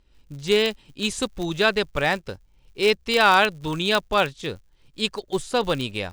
जे इस पूजा दे परैंत्त, एह्‌‌ त्यहार दुनिया भर च इक उत्सव बनी गेआ।